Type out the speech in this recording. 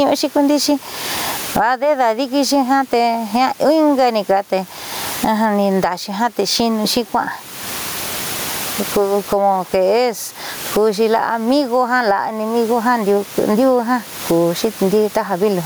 taañu'uxi kundiixi vaade'e daadi'ikixi jiaa tee inga niin nda'axi jiaa te xiinuxi la'a amigo ja la'a enemigo ndiuu jiaa kuuxi ja vilu